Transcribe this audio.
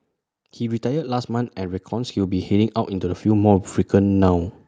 he retired last month and reckons he will be heading out into the field more frequently now